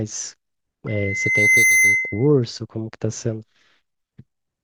mas eh, você tem feito algum curso? Como que tá sendo?